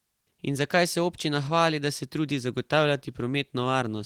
In zakaj se občina hvali, da se trudi zagotavljati prometno varnost?